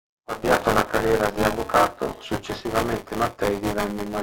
Avviato alla carriera di avvocato, successivamente Mattei divenne